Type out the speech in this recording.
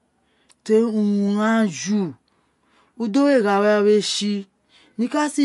terí urun gháán ju udo éè gha wá wè tsi nọ kọ owún aghaan si